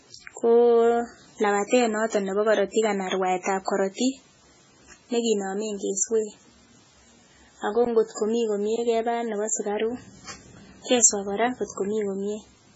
ko labatet noton nebo korotik ana rwaetab korotik nekinomen keswee ako ngot komii komie keba nebo sukaruk keswaa kora ngotko mii komie